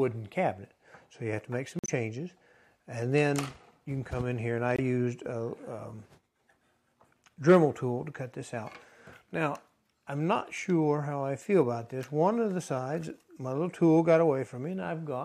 wooden cabinet. So you have to make some changes. And then you can come in here and I used a um, Dremel tool to cut this out. Now, I'm not sure how I feel about this. One of the sides, my little tool got away from me, and I've got